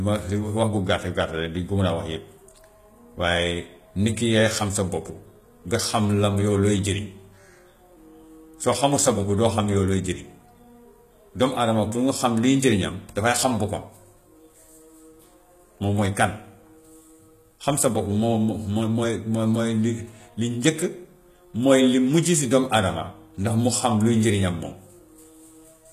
ma wax bu gàtt gàtt rek duñ ko mun a wax yëpp, waaye nit ki yaay xam sa bopp, nga xam lan yow looy jëriñ soo xamul sa bopp doo xam yow looy jëriñ. Doomu adama pour mu xam liy njêriñam dafay xam boppam, moom mooy kan. Xam sa bopp moom moom mooy moom mooy li li njëkk mooy li mujj si doomu adama ndax mu xam luy njëriñam moom.